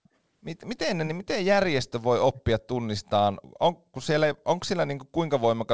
Miten, niin miten järjestö voi oppia on, onko siellä, onko siellä niin kuin kuinka voimakas